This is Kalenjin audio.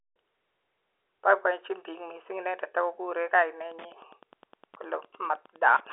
Boibojin bik mising inendet ak kokurei kainet nyi kole Mat Dan.